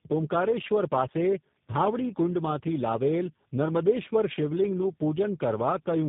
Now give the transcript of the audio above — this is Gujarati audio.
ઓમકારેશ્વર પાસે, ઘાવડીકુંડમાંથી લાવેલ, નર્મદેશ્વર શિવલિંગનું પૂજન કરવા કહ્યું